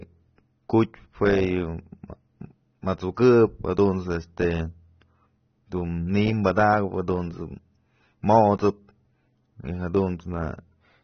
ku'utpyë jue yë at'sukëp jadunt's este dun ni'iy padakap jadunt's dun mot'sëp y jadunt's na